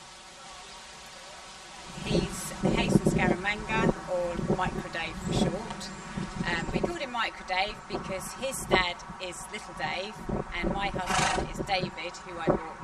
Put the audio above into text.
He's Haysden Scaramanga, or Dave for short. Um, we called him Micro Dave because his dad is Little Dave and my husband is David, who I bought